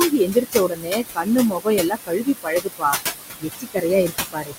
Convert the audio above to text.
தூங்கி எந்திரிச்ச உடனே கண், முகம் எல்லாம் கழுவி பழகுப்பா. எச்சிக் கறையா இருக்கு பாரு